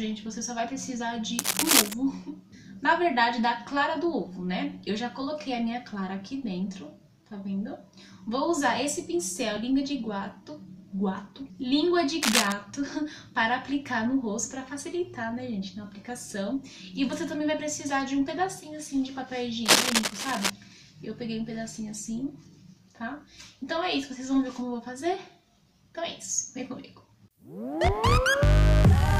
gente. Você só vai precisar de um ovo. Na verdade, da clara do ovo, né? Eu já coloquei a minha clara aqui dentro, tá vendo? Vou usar esse pincel, linha de guato, guato, língua de gato para aplicar no rosto para facilitar, né, gente, na aplicação. E você também vai precisar de um pedacinho assim de papel higiênico, sabe? Eu peguei um pedacinho assim, tá? Então é isso, vocês vão ver como eu vou fazer? Então é isso, vem comigo. Música